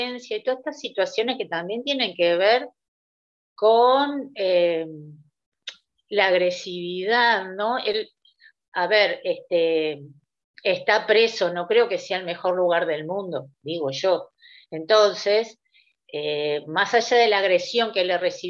y todas estas situaciones que también tienen que ver con eh, la agresividad, ¿no? a ver, este, está preso, no creo que sea el mejor lugar del mundo, digo yo. Entonces, eh, más allá de la agresión que él ha recibido